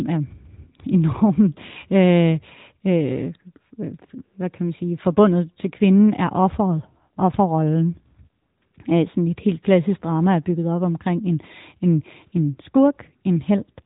er enormt øh, øh, hvad kan man sige, forbundet til kvinden, er offeret, offerrollen. Ja, sådan et helt klassisk drama er bygget op omkring en, en, en skurk, en held